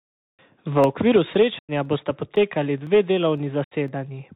V okviru srečanja bosta potekali dve delovni zasedanji.